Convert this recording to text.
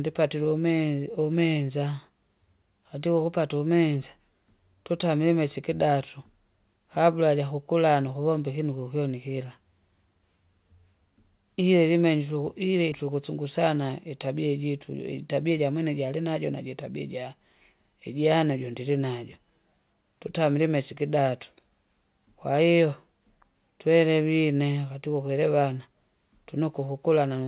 ndipatile uminzi- uminza, patie ukupata umenza, tutame imesi ikidatu, kabla jukukulana ukuvomba ikinuku kyoni kila. Iyeli imenyu tuku ilikindu tuku sungusana itabia ijitu uju itabia jamwene jalinajo najitbia ijaa- ijanajo ndilinajo, tutamile imisi ikidato. Kwahiyo, twenevine vatiko kilivana, tunoku ukulana